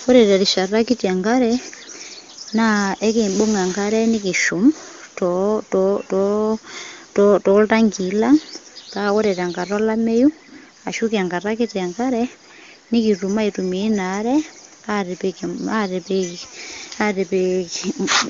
Ore terishata kiti enkare, na ekibung enkare nikishum to to toltanki lang, paaore tenkata olameyu, ashu tenkata kiti enkare nikitum aitumia ina are atipik atik atipik